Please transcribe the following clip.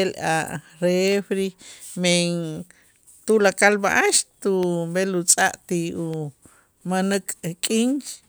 a' refri men tulakal b'a'ax tu b'el utz'aj ti umänäk k'in